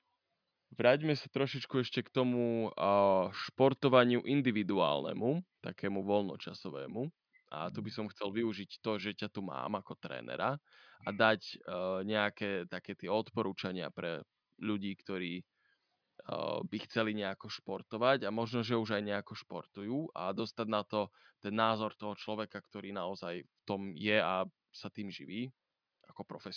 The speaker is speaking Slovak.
Vráťme sa trošičku ešte k tomu športovaniu individuálnemu, takému voľnočasovému. A tu by mhm. som chcel využiť to, že ťa tu mám ako trénera a dať e, nejaké také tie odporúčania pre ľudí, ktorí e, by chceli nejako športovať a možno, že už aj nejako športujú a dostať na to ten názor toho človeka, ktorý naozaj v tom je a sa tým živí ako